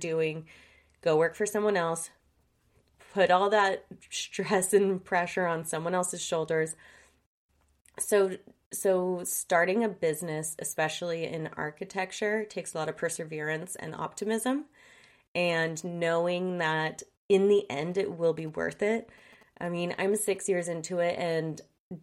doing, go work for someone else, put all that stress and pressure on someone else's shoulders. So so starting a business, especially in architecture, takes a lot of perseverance and optimism and knowing that in the end it will be worth it. I mean, I'm 6 years into it and